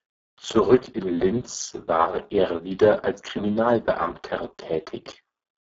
Zurück in Linz war er wieder als Kriminalbeamter tätig.